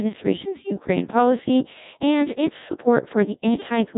administration's Ukraine policy and its support for the anti